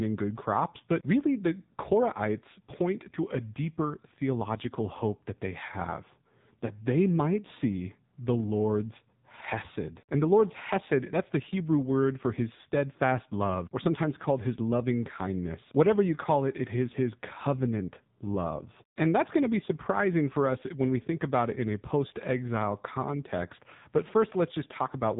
and good crops, but really the Korahites point to a deeper theological hope that they have that they might see the Lord's hesed. And the Lord's hesed, that's the Hebrew word for his steadfast love, or sometimes called his loving kindness. Whatever you call it, it is his covenant love. And that's going to be surprising for us when we think about it in a post exile context. But first, let's just talk about